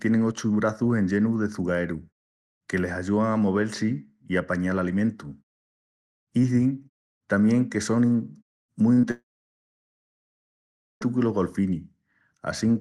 tienin ochu braçus enllenus de çugaeru que les ayúan a movel-si i apañal alimentu. Izin tamién que sonin mu que los galfinis,